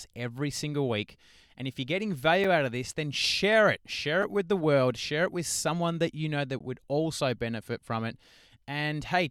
every single week. And if you're getting value out of this, then share it. Share it with the world. Share it with someone that you know that would also benefit from it. And hey,